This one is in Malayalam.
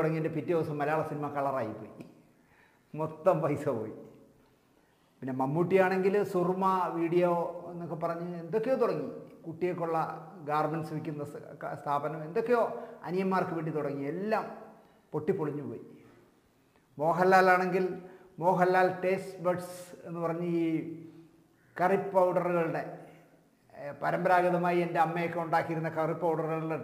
തുടങ്ങിയതിൻ്റെ പിറ്റേ ദിവസം മലയാള സിനിമ കളറായിപ്പോയി മൊത്തം പൈസ പോയി പിന്നെ മമ്മൂട്ടിയാണെങ്കിൽ സുർമ വീഡിയോ എന്നൊക്കെ പറഞ്ഞ് എന്തൊക്കെയോ തുടങ്ങി കുട്ടിയൊക്കെയുള്ള ഗാർമെൻറ്റ്സ് വിൽക്കുന്ന സ്ഥാപനം എന്തൊക്കെയോ അനിയന്മാർക്ക് വേണ്ടി തുടങ്ങി എല്ലാം പൊട്ടിപ്പൊളിഞ്ഞു പോയി മോഹൻലാലാണെങ്കിൽ മോഹൻലാൽ ടേസ്റ്റ് ബഡ്സ് എന്ന് പറഞ്ഞ് ഈ കറി പൗഡറുകളുടെ പരമ്പരാഗതമായി എൻ്റെ അമ്മയൊക്കെ ഉണ്ടാക്കിയിരുന്ന കറി പൗഡറുകളുടെ